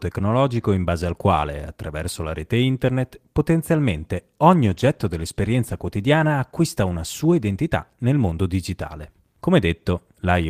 tecnologico in base al quale, attraverso la rete Internet, potenzialmente ogni oggetto dell'esperienza quotidiana acquista una sua identità nel mondo digitale. Come detto,